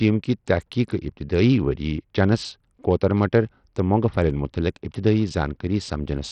ٹیمكہِ تحقیقٕكہِ اپتدۭٲی وریہہ چَنس ، كوتر مٹر تہٕ مو٘نگہٕ پھلین مٗتعلق اپتدٲیی زانكٲری سمجنس